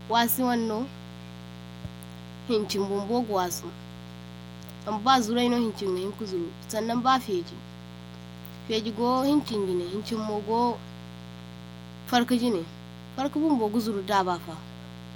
wasi wanno, hinchin bumbo ga wasu zama ba zurai no hinchin ga hinka zuru, sannan ba feji, feji go hinchiŋ jine hinchi mo go farka jine. Farka bumbo ga zuru daa bafa,